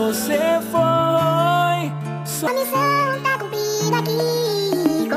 você foi. Sua missão tá cumprida aqui.